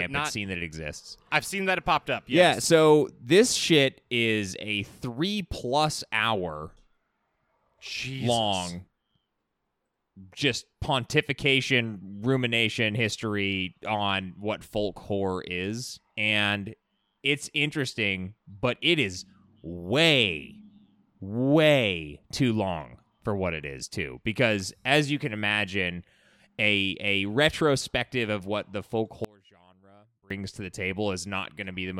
it, not, but seen that it exists. I've seen that it popped up. Yes. Yeah, so this shit is a 3 plus hour Jesus. long just pontification, rumination, history on what folk horror is and it's interesting, but it is way, way too long for what it is, too. Because as you can imagine, a a retrospective of what the folklore brings to the table is not going to be the